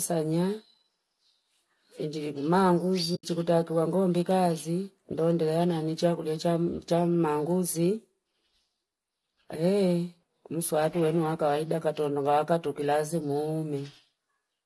msanya kulinjili ma nguvu chikutakiwa ngombe kazi, naendea nai chakulia cha- cham maanguzi nuswaku nwe kawaida katondo na kato lazima aende